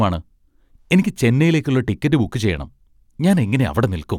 എനിക്ക് ചെന്നൈയിലേക്കുള്ള ticket book ചെയ്യണം, ഞാൻ എങ്ങനെ അവിടെ നിൽക്കും?